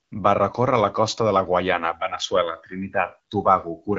Va recórrer la costa de la Guaiana, Veneçuela, Trinitat, Tobago,